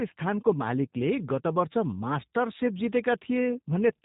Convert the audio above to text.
स्थानको मालिकले गत वर्ष मास्टरसेफ जितेका थिए भन्ने